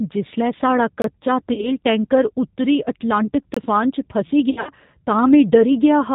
जिसलै साढ़ा कच्चा तेल टैंकर उत्तरी अटलांटिक तफान च फसी गेआ तां में डरी गेआ